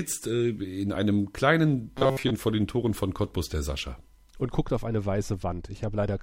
sitzt äh, in einem kleinen Dörfchen vor den Toren von Cottbus der Sascha. Und guckt auf eine weiße Wand. Ich habe leider